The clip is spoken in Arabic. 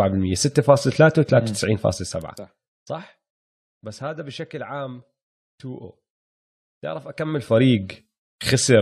و93.7 صح صح بس هذا بشكل عام 2 او تعرف اكمل فريق خسر